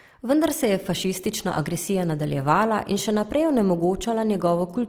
Vendar se je fašistična agresija nadaljevala in še naprej onemogočala njegovo